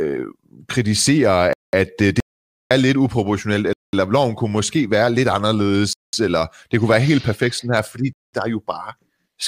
øh, kritisere, at øh, det er lidt uproportionelt, eller loven kunne måske være lidt anderledes, eller det kunne være helt perfekt sådan her, fordi der er jo bare